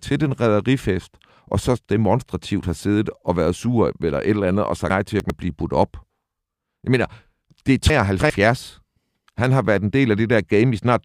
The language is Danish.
til den rædderifest, og så demonstrativt har siddet og været sur eller et eller andet, og sagt nej til at blive budt op. Jeg mener, det er 73. Han har været en del af det der game i snart